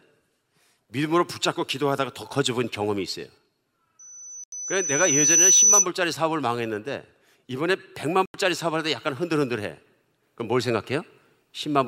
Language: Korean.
믿음으로 붙잡고 기도하다가 더 커져본 경험이 있어요. 그래 내가 예전에는 10만 불짜리 사업을 망했는데 이번에 100만 불짜리 사업을 하다 약간 흔들흔들해. 그럼 뭘 생각해요? 10만